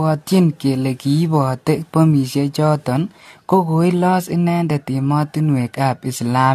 kele kiipote bomisiechoton ko koilos inendet emetinwek ap islamiek